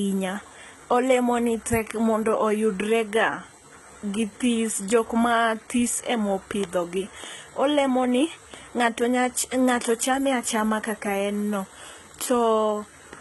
ahinya. Olemo ni tek mondo yudre ga githis jok mathis emopidho gi . Olemo ni ngato nya ngato chame achama kaka en noo to